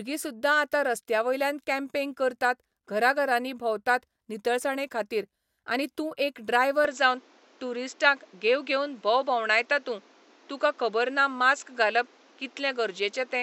सुद्धा आतां रस्त्या वयल्यान कँपेंग करतात घरां घरांनी भोंवतात नितळसाणे खातीर आनी तूं एक ड्रायव्हर जावन टुरिस्टांक घेव घेवन भोव भोवडांयता तूं तुका खबर ना मास्क घालप कितलें गरजेचे तें.